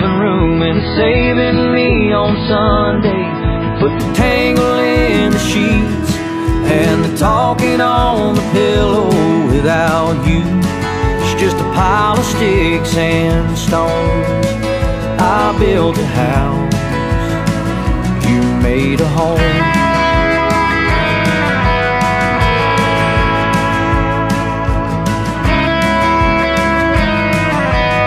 room and saving me on Sunday. Put the tangle in the sheets and the talking on the pillow without you. It's just a pile of sticks and stones. I built a house, you made a home.